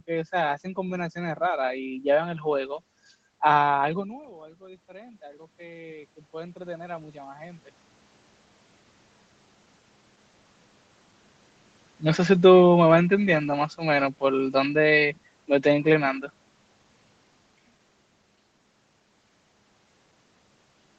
que, o sea, hacen combinaciones raras y llevan el juego a algo nuevo, algo diferente, algo que, que puede entretener a mucha más gente. No sé si tú me vas entendiendo más o menos por dónde me estoy inclinando.